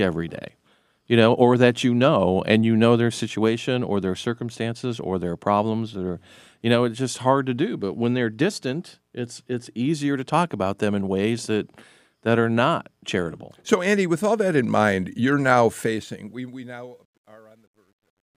every day you know, or that you know and you know their situation or their circumstances or their problems or you know it's just hard to do but when they're distant it's it's easier to talk about them in ways that that are not charitable. So, Andy, with all that in mind, you're now facing, we, we now are on the verge of a two